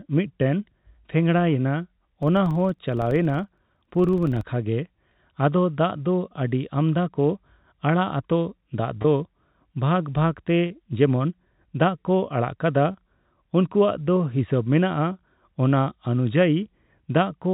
ᱢᱤᱫᱴᱟᱱ ᱯᱷᱮᱝᱲᱟᱭᱮᱱᱟ ᱚᱱᱟᱦᱚᱸ ᱪᱟᱞᱟᱣᱭᱮᱱᱟ ᱯᱩᱨᱵᱚ ᱱᱟᱠᱷᱟ ᱜᱮ ᱟᱫᱚ ᱫᱟᱜ ᱫᱚ ᱟᱹᱰᱤ ᱟᱢᱫᱟ ᱠᱚ ᱟᱲᱟᱜ ᱟᱛᱚ ᱫᱟᱜ ᱫᱚ ᱵᱷᱟᱜᱽᱵᱷᱟᱜᱽ ᱛᱮ ᱡᱮᱢᱚᱱ ᱫᱟᱜ ᱠᱚ ᱟᱲᱟᱜ ᱠᱟᱫᱟ ᱩᱱᱠᱩᱣᱟᱜ ᱫᱚ ᱦᱤᱥᱟᱹᱵ ᱢᱮᱱᱟᱜᱼᱟ ᱚᱱᱟ ᱚᱱᱩᱡᱟᱭᱤ ᱫᱟᱜ ᱠᱚ